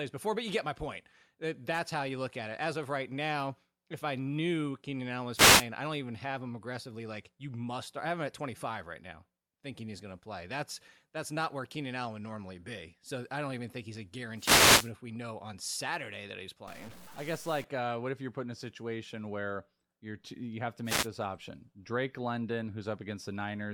plays before, but you get my point. That's how you look at it. As of right now, if I knew Keenan Allen was playing, I don't even have him aggressively. Like you must. Start. I have him at 25 right now thinking he's going to play. That's that's not where Keenan Allen would normally be. So I don't even think he's a guarantee, even if we know on Saturday that he's playing. I guess like uh, what if you're put in a situation where you're t- you have to make this option: Drake London, who's up against the Niners,